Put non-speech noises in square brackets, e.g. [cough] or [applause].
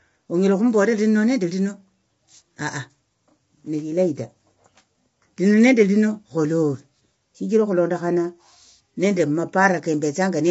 onyala okhumbolera lino nende lino [hesitation] ah nelilayi ta lino nende lino kholo ori shichira okhulondokhana nende mum mumaparo kembetsanga